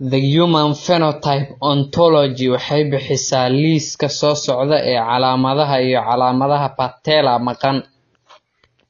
The Human Phenotype Ontology waxay bixisaa liiska soo socda ee calaamadaha iyo calaamadaha patella maqan.